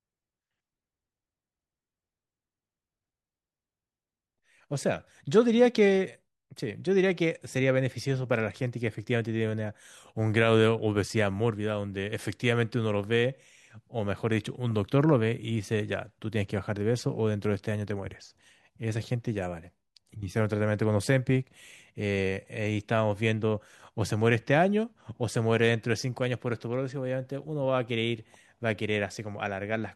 O sea, yo diría que, sí, yo diría que sería beneficioso para la gente que efectivamente tiene una- un grado de obesidad mórbida, donde efectivamente uno lo ve, o mejor dicho, un doctor lo ve y dice, ya, tú tienes que bajar de peso o dentro de este año te mueres. Y esa gente ya vale. Iniciaron tratamiento con Ozempic, eh, ahí estábamos viendo o se muere este año o se muere dentro de cinco años por osteoporosis. Obviamente uno va a querer, va a querer así como alargar las